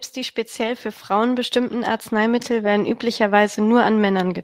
die speziell für Frauen bestimmten Arzneimittel werden üblicherweise nur an Männern